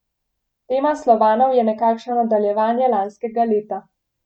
Tema Slovanov je nekakšno nadaljevanje lanskega leta.